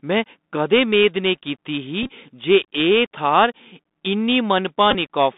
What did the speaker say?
में कदें मेद नेईं कीती ही जे एह् थाह्‌र इन्नी मनभानी कॉफी